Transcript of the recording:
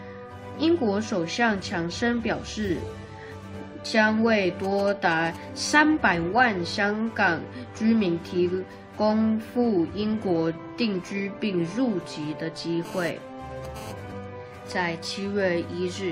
英国首相强生表示，将为多达三百万香港居民提供赴英国定居并入籍的机会。在七月一日，